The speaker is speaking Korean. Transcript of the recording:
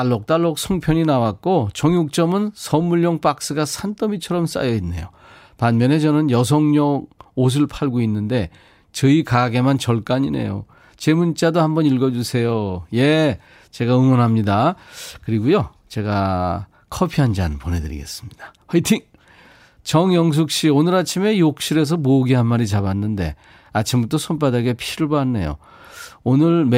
알록달록 송편이 나왔고, 정육점은 선물용 박스가 산더미처럼 쌓여 있네요. 반면에 저는 여성용 옷을 팔고 있는데, 저희 가게만 절간이네요. 제 문자도 한번 읽어주세요. 예, 제가 응원합니다. 그리고요, 제가 커피 한 잔 보내드리겠습니다. 화이팅! 정영숙 씨, 오늘 아침에 욕실에서 모기 한 마리 잡았는데, 아침부터 손바닥에 피를 봤네요. 오늘